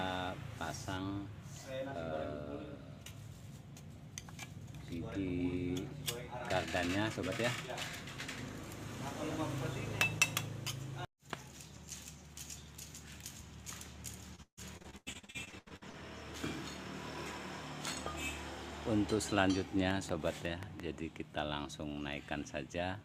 pasang uh, eh, gigi kardannya sobat ya untuk selanjutnya sobat ya jadi kita langsung naikkan saja